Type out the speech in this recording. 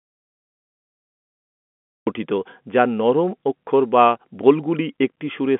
গঠিত, যার নরম অক্ষর বা বোলগুলি একটি সুরে